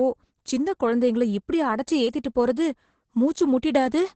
சின்னக் கொழந்தைங்கள இப்டியா அடச்சி ஏத்திட்டுப் போறது... மூச்சு முட்டிடாது?